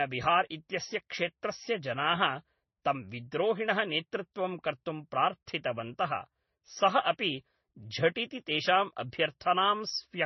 दक्षिणबिहार् इत्यस्य क्षेत्रस्य जनाः तं विद्रोहिणः नेतृत्वं कर्तुं प्रार्थितवन्तः, सः अपि झटिति तेषाम् अभ्यर्थनां